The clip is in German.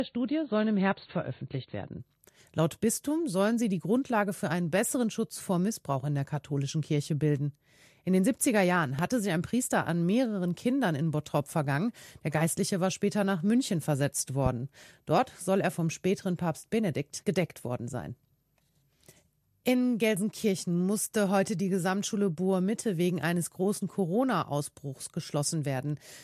Studie sollen im Herbst veröffentlicht werden. Laut Bistum sollen sie die Grundlage für einen besseren Schutz vor Missbrauch in der katholischen Kirche bilden. In den 70er Jahren hatte sich ein Priester an mehreren Kindern in Bottrop vergangen. Der Geistliche war später nach München versetzt worden. Dort soll er vom späteren Papst Benedikt gedeckt worden sein. In Gelsenkirchen musste heute die Gesamtschule Buhr Mitte wegen eines großen Corona-Ausbruchs geschlossen werden.